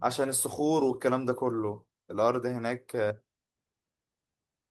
عشان الصخور والكلام ده كله الأرض هناك